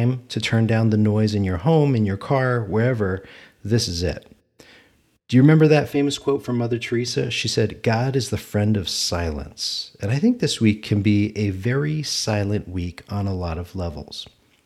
to turn down the noise in your home, in your car, wherever, this is it. Do you remember that famous quote from Mother Teresa? She said, God is the friend of silence. And I think this week can be a very silent week on a lot of levels.